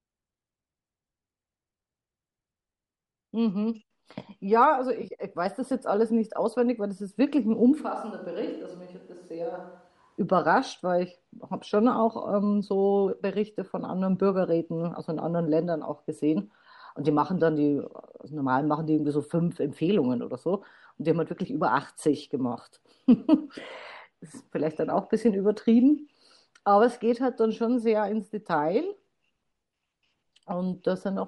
Mhm. Ja, also ich, ich weiß das jetzt alles nicht auswendig, weil das ist wirklich ein umfassender Bericht. Also mich hat das sehr überrascht, weil ich habe schon auch ähm, so Berichte von anderen Bürgerräten, also in anderen Ländern auch gesehen. Und die machen dann die, also normal machen die irgendwie so fünf Empfehlungen oder so. Und die haben halt wirklich über 80 gemacht. ist vielleicht dann auch ein bisschen übertrieben. Aber es geht halt dann schon sehr ins Detail. Und da sind auch